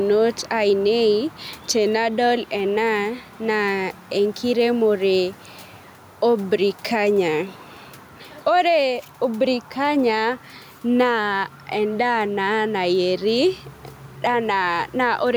ainei tenadol ena na enkiremore obrikanya, ore brikanya na endaa nayieri